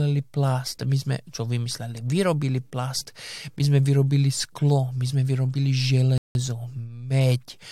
plast, my sme, čo vymysleli, vyrobili plast, my sme vyrobili sklo, my sme vyrobili železo, meď,